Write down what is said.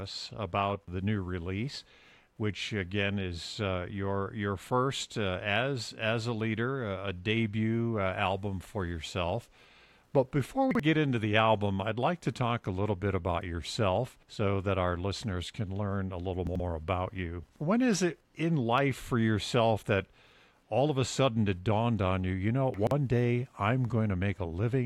us about the new release, which again is uh, your your first uh, as as a leader, uh, a debut uh, album for yourself. But before we get into the album, I'd like to talk a little bit about yourself so that our listeners can learn a little more about you. When is it in life for yourself that all of a sudden it dawned on you, you know, one day I'm going to make a living